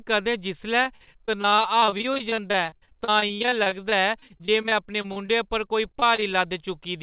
जिसलै तनाऽ हावी होई जंदा ऐ, तां इ'यां लगदा ऐ जे में अपने मूंढें उप्पर कोई बारी लद्द चुक्की